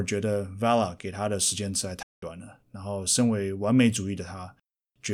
r 觉得 Vella 给他的时间实在太短了，然后身为完美主义的他，觉